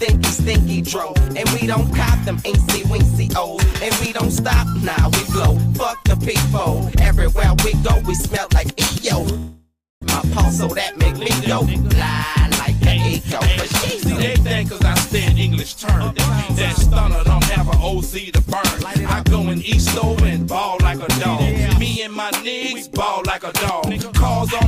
stinky, stinky dro. And we don't cop them ain't wincy old. And we don't stop, nah, we blow. Fuck the people. Everywhere we go, we smell like EO. my pulse, so that make me go. Fly like an eco. But she see, they think cause I understand English term. That stunner don't have an OZ to burn. I go in East Over and ball like a dog. Me and my niggas ball like a dog. Cars on